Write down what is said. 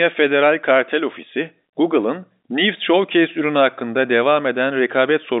Federal Kartel Ofisi, Google'ın News Showcase ürünü hakkında devam eden rekabet